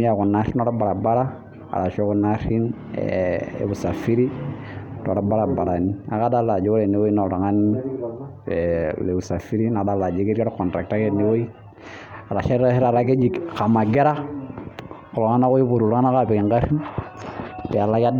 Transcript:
Kuna arin olbaribara, ashu Kuna arin e usafiri .tobaribarani ore ene wueji naa oltungani le usafiri nadolita ajo ketii olkontaktai ene wueji. arashu oshi taata keji omagira, iltunganak oipotu iltunganak apik igarin. pee elaki ade